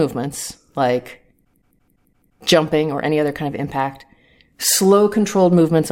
movements like jumping or any other kind of impact, slow controlled movements